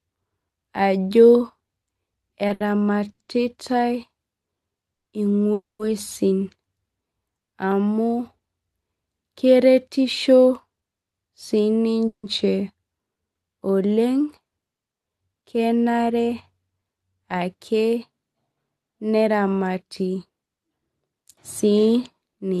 ajo eramatitae ingwesi amu keretisho sinche oleng kenare ake neramawti sii